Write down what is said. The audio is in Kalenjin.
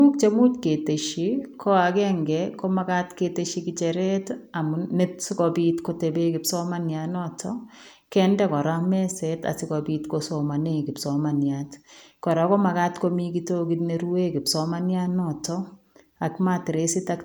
cheimuuch ketesyii ii ko agenge ko ngecheret ii amuun sikobiit kotebeen kipsomaniat notoon kende kora mezeet asikobiit kosomanei kipsomaniat kora ko magaat komii kitogiit ne ruen kipsomaniat notoon ak mattressit ak